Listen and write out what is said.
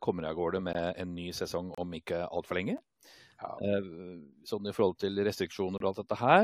kommer av gårde med en ny sesong om ikke altfor lenge. Ja. Uh, sånn I forhold til restriksjoner og alt dette her,